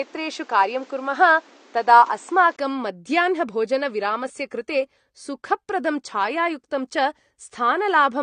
क्षेत्रेषु कार्यं कुर्मः तदा अस्माकं मध्याह्नभोजनविरामस्य कृते सुखप्रदं छायायुक्तं च स्थानलाभम्